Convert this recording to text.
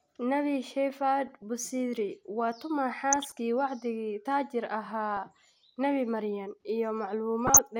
Nebi Shepherd Busiri: Waa tuma xaaskii wacdigii ' taajir ahaa' Nebi Maryam, iyo macluumaad